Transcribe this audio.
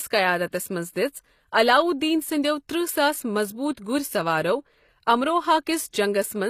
قیادتس منٛز دٕژ علاؤالدین سٕنٛدِیو ترٕہ ساس مَضبوٗط گُرِۍ سَوارو امروہا کِس جنگس منٛز